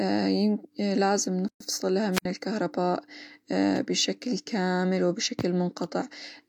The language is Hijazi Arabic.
لازم نفصلها الكهرباء بشكل كامل وبشكل منقطع،